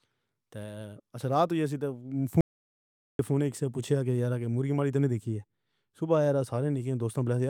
رات دے فون دے فون پُچھے کے یار مُرگی ماری تو نہیں دیکھی اے۔ صبح آرا سارے دوستاں سے